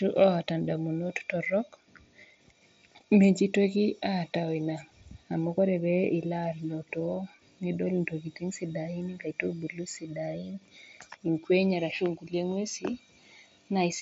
oota indamunot torrok mejitoki aataamu kore pee ilo alotoo niol intokitin sidain inkaitubulu sidain inkweny arashu inkulie ng'uesin naa